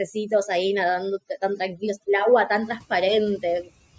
pececitos ahí nadando t- tan tranquilos, el agua tan transparente.